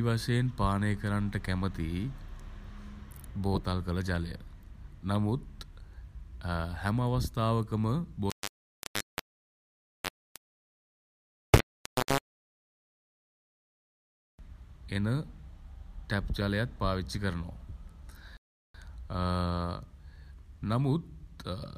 වශයෙන් පානය කරන්න කැමති බෝතල් කළ ජලය. නමුත් හැම අවස්ථාවකම බෝතල් කළ ජලය පානය කරන්න නොලැබෙන නිසා පිරිසිදුව එන ටැප් ජලයත් පාවිච්චි කරනවා. නමුත්